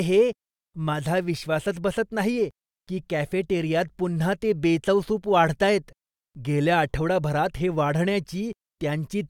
हे, माझा विश्वासच बसत नाहीये की कॅफेटेरियात पुन्हा ते बेचव सूप वाढतायत. गेल्या आठवडाभरात हे वाढण्याची त्यांची